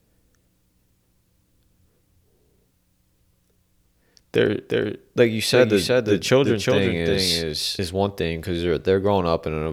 There, like you said, the the children thing is is one thing because they're they're growing up in an